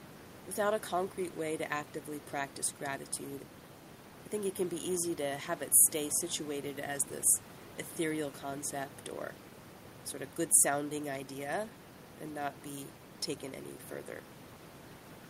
Without a concrete way to actively practice gratitude, I think it can be easy to have it stay situated as this ethereal concept or sort of good sounding idea and not be taken any further.